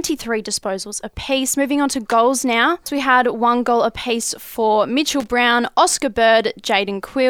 23 disposals apiece. Moving on to goals now. So we had one goal apiece for Mitchell Brown, Oscar Bird, Jaden Quill.